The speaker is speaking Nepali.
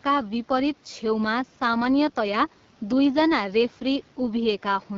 विपरीत छेउमा सामान्यतया दुईजना रेफरी उभिएका